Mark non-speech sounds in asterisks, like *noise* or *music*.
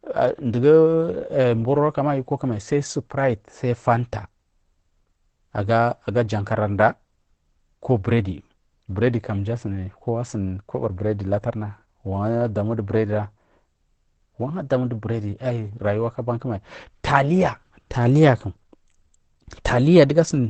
*hesitation* mbororo ayu cooke mai sai suprite sai fanta aga jankari ko brede brede kan mji kam kowa asuni brede latarna wagu adamu du bred era wagu adamu du bred era aiyi rayuwa ku abanku taliya taliyaku du gu asun